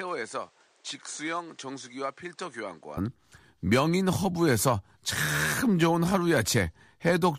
케어에서 직수형 정수기와 필터 교환권, 명인 허브에서 참 좋은 하루 야채, 해독